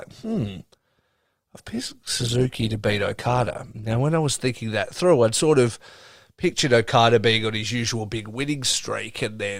hmm. I've picked Suzuki to beat Okada. Now, when I was thinking that through, I'd sort of pictured Okada being on his usual big winning streak and then